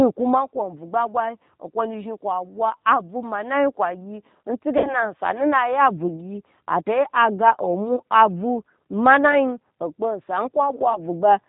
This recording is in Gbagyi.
kwo bu gba bwayi n kwonu zhn kwa bwa abu managi kwa gyi intingena osal nu naya bugyi afaya aga omu abu manayi kpe sa kwa bwa budgba